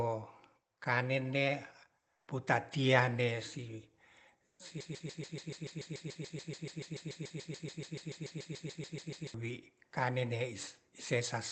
kane'ne putatian ne si. si tobi kane'ne is sesasa